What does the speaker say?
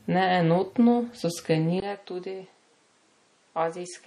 Neenotno so sklenile tudi azijske